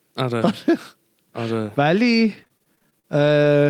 آره. آره آره ولی